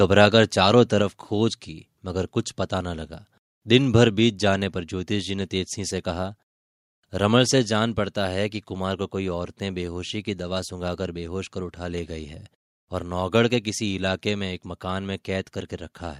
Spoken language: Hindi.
घबराकर चारों तरफ खोज की मगर कुछ पता न लगा दिन भर बीत जाने पर ज्योतिष जी ने तेज सिंह से कहा रमल से जान पड़ता है कि कुमार को कोई औरतें बेहोशी की दवा सुंगाकर बेहोश कर उठा ले गई है और नौगढ़ के किसी इलाके में एक मकान में कैद करके रखा है